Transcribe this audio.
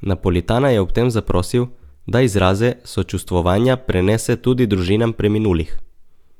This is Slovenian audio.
Napolitana je ob tem zaprosil, da izraze sočustvovanja prenese tudi družinam preminulih.